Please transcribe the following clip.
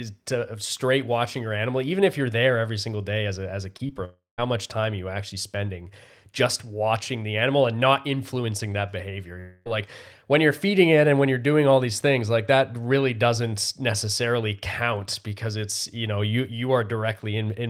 to straight watching your animal, even if you're there every single day as a as a keeper. how much time are you actually spending just watching the animal and not influencing that behavior. like when you're feeding it and when you're doing all these things, like that really doesn't necessarily count because it's you know you you are directly in, in,